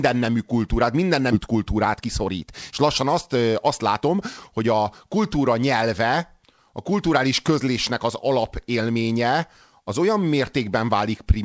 nemű kultúrát, minden nemű kultúrát kiszorít. És lassan azt, azt látom, hogy a kultúra nyelve, a kulturális közlésnek az alapélménye az olyan mértékben válik